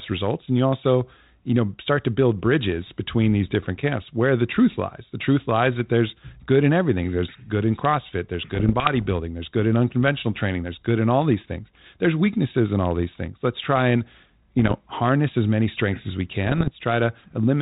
results, and you also you know start to build bridges between these different camps where the truth lies the truth lies that there's good in everything there's good in crossfit there's good in bodybuilding there's good in unconventional training there's good in all these things there's weaknesses in all these things let's try and you know harness as many strengths as we can let's try to eliminate